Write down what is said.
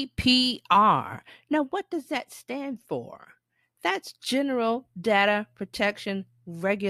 GDPR. Now, what does that stand for? That's General Data Protection